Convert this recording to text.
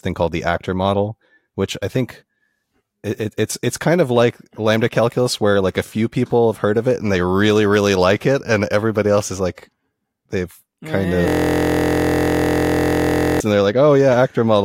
thing called the actor model, which I think it, it's it's kind of like lambda calculus where like a few people have heard of it and they really really like it and everybody else is like they've kind eh. and they're like oh yeah actor model